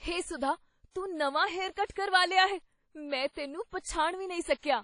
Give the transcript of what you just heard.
ਹੇ ਸੁਧਾ, ਤੂੰ ਨਵਾਂ haircut ਕਰਵਾ ਲਿਆ ਹੈ! ਮੈਂ ਤੈਨੂੰ ਪਛਾਣ ਵੀ ਨਹੀਂ ਸਕੀਆ!